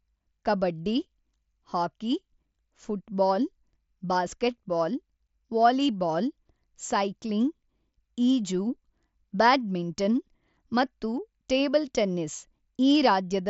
kabaddi, hockey, football, basketball, volleyball, cycling, ಈಜು, badminton ಮತ್ತು table tennis ಈ ರಾಜ್ಯದ